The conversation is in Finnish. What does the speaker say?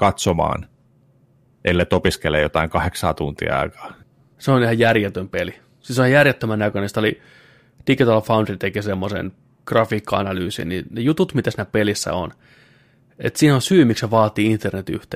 katsomaan, ellei opiskele jotain kahdeksaa tuntia aikaa. Se on ihan järjetön peli. Siis se on järjettömän näköinen. Sitä oli Digital Foundry teki semmoisen grafiikka-analyysin, niin ne jutut, mitä siinä pelissä on, että siinä on syy, miksi se vaatii internetyhteyden.